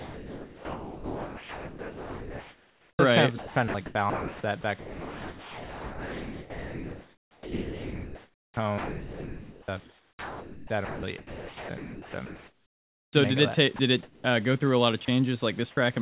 So right. it's kind of trying to like balance that back and forth, like between songwriting and using tones and stuff um, that I'm really interested in. Try to. So did it ta- did it uh, go through a lot of changes, like this track in